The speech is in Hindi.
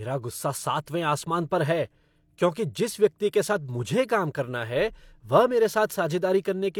मेरा गुस्सा सातवें आसमान पर है क्योंकि जिस व्यक्ति के साथ मुझे काम करना है वह मेरे साथ साझेदारी करने के